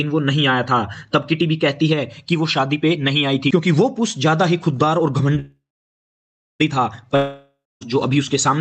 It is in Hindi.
दिन वो नहीं आया था तब किटी भी भी कहती है कि वो शादी पे नहीं आई थी क्योंकि वो पुष्ट ज्यादा ही खुददार और घमंडी था पर पुष्ट जो अभी उसके सामने